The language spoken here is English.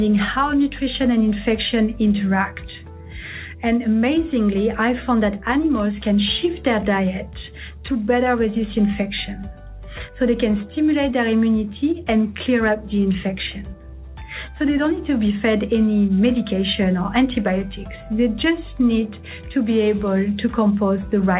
how nutrition and infection interact. And amazingly, I found that animals can shift their diet to better resist infection. So they can stimulate their immunity and clear up the infection. So they don't need to be fed any medication or antibiotics. They just need to be able to compose the right